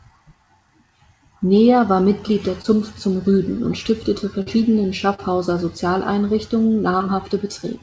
Neher war Mitglied der Zunft zum Rüden und stiftete verschiedenen Schaffhauser Sozialeinrichtungen namhafte Beträge.